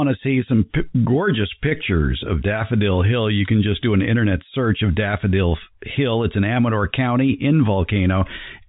want to see some p- gorgeous pictures of Daffodil Hill, you can just do an internet search of Daffodil Hill. It's in Amador County in Volcano,